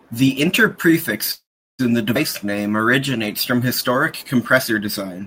The inter prefix in the device name originates from historic compressor designs.